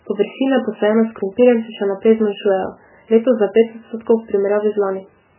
Površine, posajene s krompirjem, se še naprej zmanjšujejo, letos za pet odstotkov v primerjavi z lani.